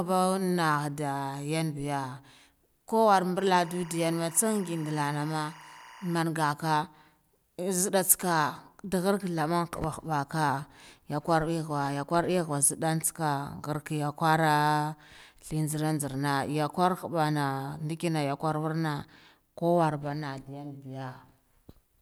ban naha yanbiya kuwor mbuladu diyar tsan njindala nama mangakah nzidda tsaka ndaghar kalthma hubba hubba tsaka yakwar egg ghau yakwar egghau nziddor tsaka ngig yakwara lith nthiran ntsara yikwor ndikino hubbana enna, yakwor worna kwawu enna biyan biya